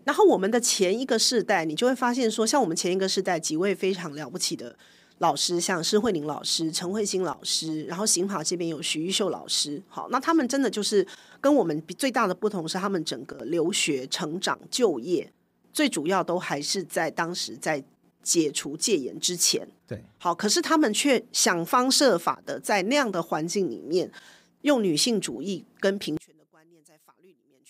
然后我们的前一个世代，你就会发现说，像我们前一个世代几位非常了不起的老师，像施慧玲老师、陈慧欣老师，然后刑法这边有徐玉秀老师。好，那他们真的就是跟我们最大的不同是，他们整个留学、成长、就业，最主要都还是在当时在。解除戒严之前，对，好，可是他们却想方设法的在那样的环境里面，用女性主义跟平权的观念在法律里面去